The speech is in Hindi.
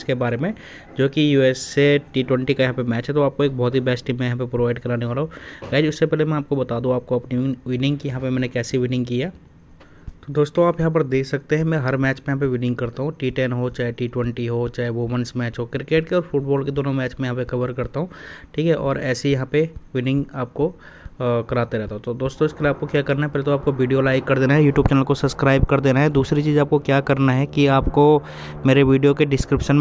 के बारे में जो कि यू एस से टी ट्वेंटी का यहाँ पे मैच है तो आपको एक बहुत ही बेस्ट टीम मैं यहाँ पे प्रोवाइड कराने वाला हूँ गाइज उससे पहले मैं आपको बता दूँ आपको अपनी विनिंग की यहाँ पर मैंने कैसी विनिंग की है तो दोस्तों आप यहाँ पर देख सकते हैं मैं हर मैच में यहाँ पे विनिंग करता हूँ टी टेन हो चाहे टी ट्वेंटी हो चाहे वुमेंस मैच हो क्रिकेट के और फुटबॉल के दोनों मैच में यहाँ पे कवर करता हूँ ठीक है और ऐसी यहाँ पर विनिंग आपको कराते रहता हूँ तो दोस्तों इसके लिए आपको क्या करना है पहले तो आपको वीडियो लाइक कर देना है यूट्यूब चैनल को सब्सक्राइब कर देना है दूसरी चीज़ आपको क्या करना है कि आपको मेरे वीडियो के डिस्क्रिप्शन